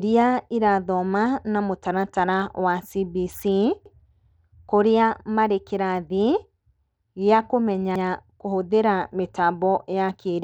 iria irathoma na mũtaratara wa CBC, kũrĩa marĩ kĩrathi gĩa kũmenya kũhũthĩra mĩtambo ya